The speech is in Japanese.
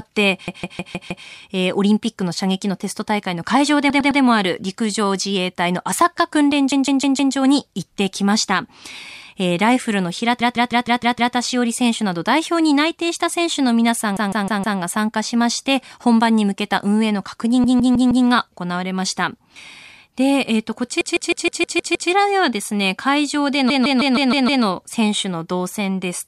わって、えー、オリンピックの射撃のテスト大会の会場でもある陸上自衛隊の浅香訓練場に行ってきました。えー、ライフルの平田しおり選手など代表に内定した選手の皆さんが参加しまして、本番に向けた運営の確認が行われました。で、えっ、ー、と、こちらではですね、会場での選手の動線です